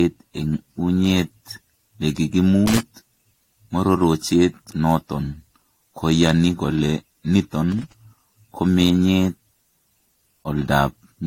en unyeet lekikimuut mororochet noton koyani kole niton komenyee oldap